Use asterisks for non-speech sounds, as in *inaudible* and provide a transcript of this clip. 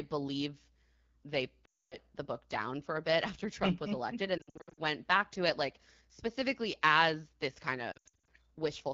believe they put the book down for a bit *laughs* after Trump was *laughs* elected and then sort of went back to it, like specifically as this kind of wish